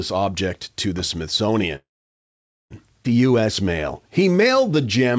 object to the Smithsonian? the U.S. mail. He mailed the gem